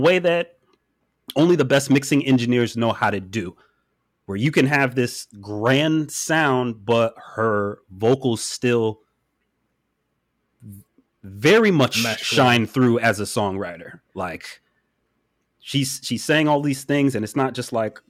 way that only the best mixing engineers know how to do where you can have this grand sound, but her vocals still very much shine through as a songwriter. Like she's she's saying all these things and it's not just like